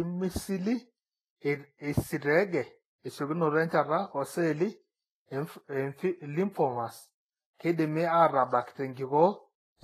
misili esiteege esiokinoto enchata ooceelli elymphomas keidimi aatabak tenkikoo